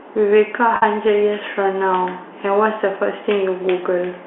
because hundred years from now what's the first thing you Google